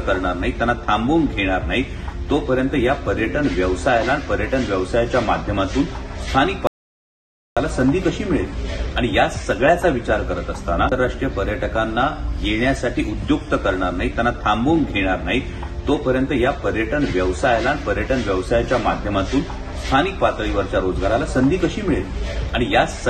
करणार नाही त्यांना थांबवून घेणार नाही तोपर्यंत या पर्यटन व्यवसायाला पर्यटन व्यवसायाच्या माध्यमातून स्थानिक संधी कशी मिळेल आणि या सगळ्याचा विचार करत असताना आंतरराष्ट्रीय पर्यटकांना येण्यासाठी उद्युक्त करणार नाही त्यांना थांबवून घेणार नाही तोपर्यंत या पर्यटन व्यवसायाला पर्यटन व्यवसायाच्या माध्यमातून स्थानिक पातळीवरच्या रोजगाराला संधी कशी मिळेल आणि या